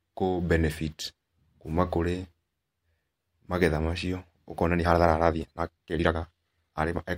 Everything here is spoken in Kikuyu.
kũ benefit kũma kũrĩ magetha macio ũkona nĩ hathara arathĩe na akerira ekaga